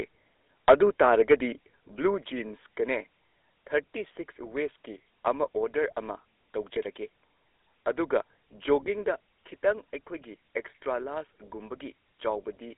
ꯑꯗꯨ ꯇꯥꯔꯒꯗꯤ ꯕ꯭ꯂꯨ ꯖꯤꯟꯁꯀꯅꯦ ꯊꯔꯇꯤ ꯁꯤꯛꯁ ꯋꯦꯁꯀꯤ ꯑꯃ ꯑꯣꯔꯗꯔ ꯑꯃ ꯇꯧꯖꯔꯒꯦ ꯑꯗꯨꯒ ꯖꯣꯒꯤꯡꯗ ꯈꯤꯇꯪ ꯑꯩꯈꯣꯏꯒꯤ ꯑꯦꯛꯁꯇ꯭ꯔꯥ ꯂꯥꯔ꯭ꯖꯒꯨꯝꯕꯒꯤ ꯆꯥꯎꯕꯗꯤ